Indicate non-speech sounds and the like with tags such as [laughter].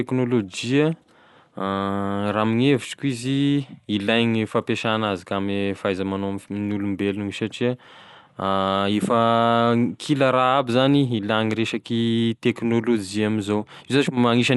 teknôlôjia, [hesitation] raha amign'evitriko izy, ilaigny e fampiasa azy ka ame fahaiza-magnaon'ny olombelo satria [hesitation] efa kila raha aby zany ilagny resaky teknôlôjia amizao io zash m- agnisane